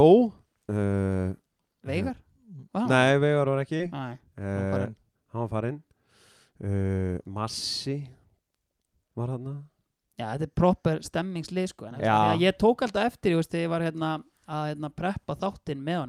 uh, eh, Veigar? Wow. Nei, Veigar var ekki Nei, hann eh, var farinn Massi var hann að Já, þetta er proper stemmingslið sko en, ég tók alltaf eftir, ég veist, þegar ég var hérna, að hérna, preppa þáttinn með